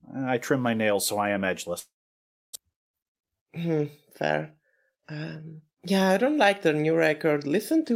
I, I, trim my nails, so I am edgeless Hmm, fair. Um, yeah, I don't like their new record. Listen to